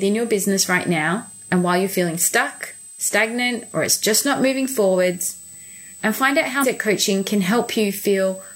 within your business right now. And while you're feeling stuck, stagnant, or it's just not moving forwards, and find out how coaching can help you feel